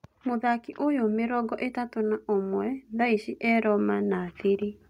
Mũthaki ũyũ, mĩrongoĩtatu na ũmwe thaici e-Roma na Thirĩ.